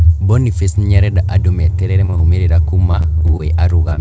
Boniface niarenda andũ meterere maumĩrĩra kuma gwĩ